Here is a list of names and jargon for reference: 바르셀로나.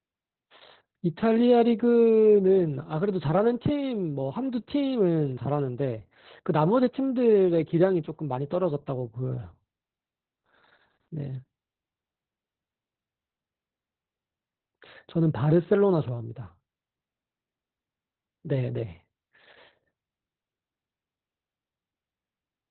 이탈리아 리그는, 아, 그래도 잘하는 팀, 뭐, 한두 팀은 잘하는데, 그 나머지 팀들의 기량이 조금 많이 떨어졌다고 보여요. 네. 저는 바르셀로나 좋아합니다. 네네.